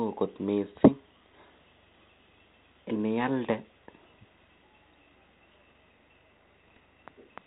kot mising inialde